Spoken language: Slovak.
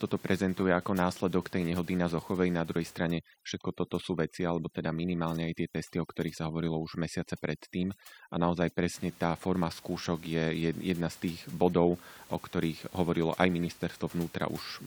toto prezentuje ako následok tej nehody na Zochovej. Na druhej strane všetko toto sú veci, alebo teda minimálne aj tie testy, o ktorých sa hovorilo už mesiace predtým. A naozaj presne tá forma skúšok je jedna z tých bodov, o ktorých hovorilo aj ministerstvo vnútra už